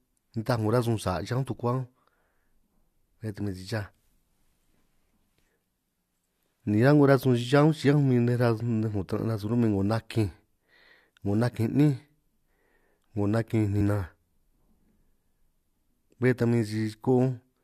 nitaj 'ngo rasun sa' cha unj tukua unj, bé tan min si chaj ni a'ngo rasun cha unj chiñan unj min nej rasun taran' ro'min 'ngo nakinj, 'ngo nakinj 'níj 'ngo nakinj ninanj bé ta min si koo unj,